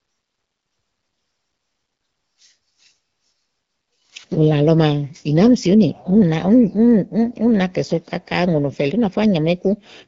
ùlà àlɔ màa, ì nàáá mi sìiúnì úni na únúnúni na kɛ so kaka ùŋò nɔfɛ lèe, ú nà fá nyàmà iku